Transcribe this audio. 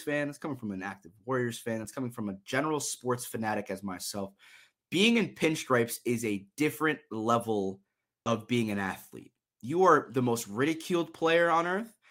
fan, that's coming from an active Warriors fan, that's coming from a general sports fanatic as myself. Being in pinstripes is a different level of being an athlete. You are the most ridiculed player on earth,